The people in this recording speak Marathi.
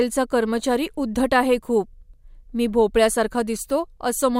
हॉटेलचा कर्मचारी उद्धट आहे खूप. मी भोपळ्यासारखा दिसतो असं